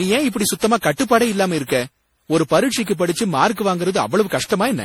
நீ ஏன் இப்படி சுத்தமா கட்டுப்பாடே இல்லாம இருக்க? ஒரு பரிட்சைக்கு படிச்சு மார்க் வாங்கறது அவ்வளவு கஷ்டமா, என்ன?